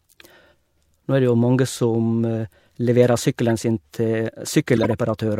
Nå er det jo mange som leverer sykkelen sin til sykkelreparatørene.